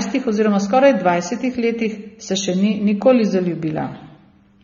oziroma skoraj dvajsetih letih se še ni nikoli zaljubila.